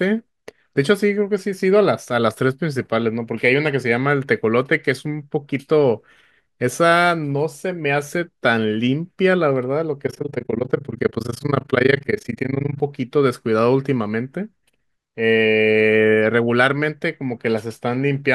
De hecho, sí, creo que sí, sí he ido a las, a las tres principales, ¿no? Porque hay una que se llama el Tecolote, que es un poquito, esa no se me hace tan limpia, la verdad, lo que es el Tecolote, porque pues es una playa que sí tienen un poquito descuidado últimamente. Eh, regularmente como que las están limpiando,